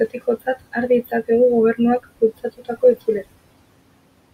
estetikotzat har ditzakegu Gobernuak bultzatutako itzulerak.